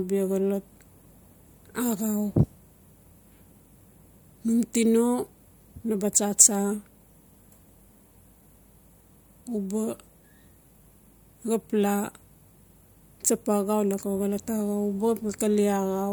xolot axau. Num tino naba tsatsa naba xap laa tsap axau lan ka xolot axau uba xap xalkale axau